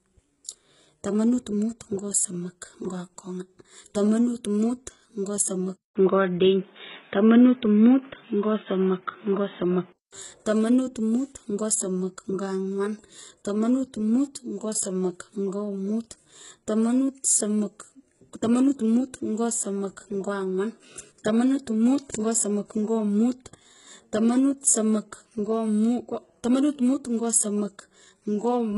Tamanut mut nyo somok akong’a, tamanut mut nyo somok ngo somok, tamanut mut nyo somok nyo somok, tamanut mut nyo somok nyo angwan tamanut mut nyo somok ngo mut tamanut somok, tamanut mut nyo somok nyo mut nyo angwa tamanut mut nyo somok nyo mut. tamanut som tamanut mut ngo somok ngo